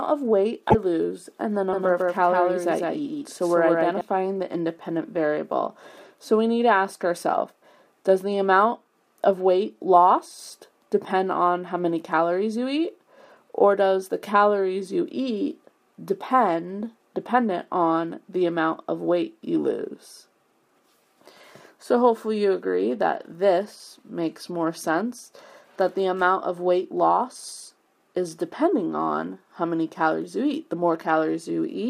of weight I lose and the number of calories I eat. So we're identifying the independent variable. So we need to ask ourselves, does the amount of weight lost depend on how many calories you eat? or does the calories you eat depend dependent on the amount of weight you lose? So hopefully you agree that this makes more sense that the amount of weight loss is depending on how many calories you eat. The more calories you